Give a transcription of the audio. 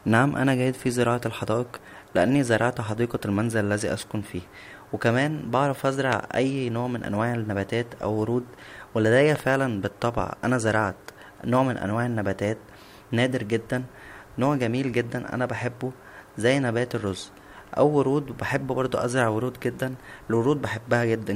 نعم انا جيد فى زراعة الحدائق لانى زرعت حديقى المنزل الذى اسكن فيه و كمان بعرف ازرع اى نوع من انواع النباتات او ورود و لدى فعلا بالطبع انا زرعت نوع من انواع النباتات نادر جدا نوع جميل جدا انا بحبه زى نبات الرز او ورود بحب برضو ازرع ورود جدا الورود بحبها جدا